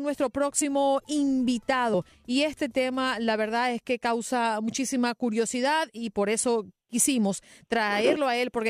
nuestro próximo invitado. Y este tema, la verdad es que causa muchísima curiosidad y por eso quisimos traerlo a él, porque